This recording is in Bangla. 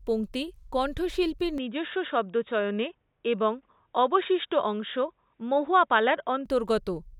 পঙতি কন্ঠশিল্পীর নিজস্ব শব্দচয়নে এবং অবশিষ্ঠ অংশ মহুয়াপালার অন্তর্গত।